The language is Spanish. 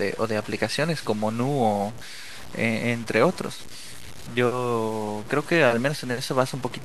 de, o de aplicaciones como Nu eh, entre otros. Yo creo que al menos en eso vas un poquito